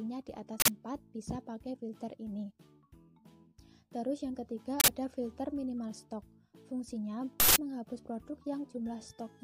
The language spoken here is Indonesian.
di atas 4, bisa pakai filter ini. Terus yang ketiga ada filter minimal stok. Fungsinya buat menghapus produk yang jumlah stoknya